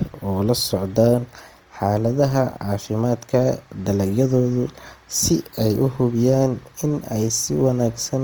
ula socdaan xaaladda caafimaadka dalagyadooda si ay u hubiyaan in ay si wanaagsan